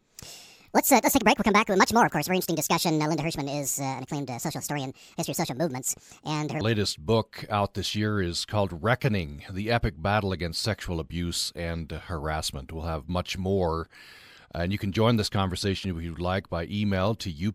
Let's uh, let's take a break. We'll come back. Much more, of course. Very interesting discussion. Uh, Linda Hirshman is uh, an acclaimed uh, social historian, history of social movements, and her latest book out this year is called "Reckoning: The Epic Battle Against Sexual Abuse and Harassment." We'll have much more. And you can join this conversation if you'd like by email to